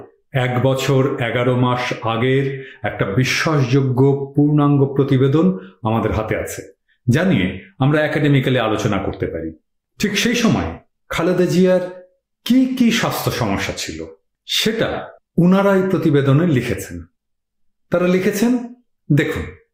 এক বছর এগারো মাস আগের একটা বিশ্বাসযোগ্য পূর্ণাঙ্গ প্রতিবেদন আমাদের হাতে আছে যা নিয়ে আমরা একাডেমিক্যালি আলোচনা করতে পারি ঠিক সেই সময় খালেদা জিয়ার কি কি স্বাস্থ্য সমস্যা ছিল সেটা উনারাই প্রতিবেদনে লিখেছেন তারা লিখেছেন দেখুন